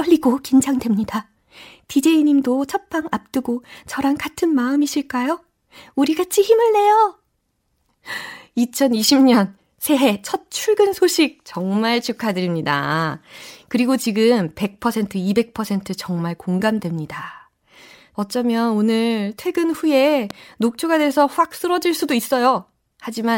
떨리고 긴장됩니다. DJ님도 첫 방 앞두고 저랑 같은 마음이실까요? 우리 같이 힘을 내요! 2020년 새해 첫 출근 소식 정말 축하드립니다. 그리고 지금 100%, 200% 정말 공감됩니다. 어쩌면 오늘 퇴근 후에 녹초가 돼서 확 쓰러질 수도 있어요. 하지만